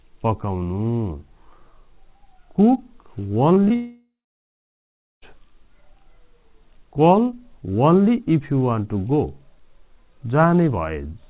पकाउनु cook only call only if you want to go जाने भए